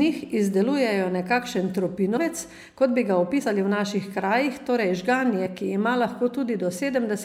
njih izdelujejo nekakšen tropinovec, kot bi ga opisali v naših krajih, torej žganje, ki ima lahko tudi do sedemdeset